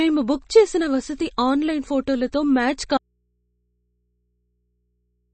మేము బుక్ చేసిన వసతి ఆన్లైన్ ఫోటోలతో మ్యాచ్